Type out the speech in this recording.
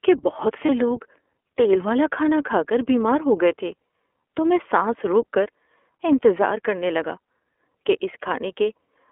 کہ بہت سے لوگ تیل والا کھانا کھا کر بیمار ہو گئے تھے تو میں سانس روک کر انتظار کر نے لگا کہ اس کھانے کے